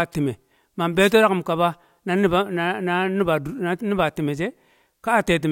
a ti̱me̱ man biyo to dakum kaba na nu̱ba- na nu̱ba du̱r- na nuba te̱ti̱me̱ she, ka a te̱time̱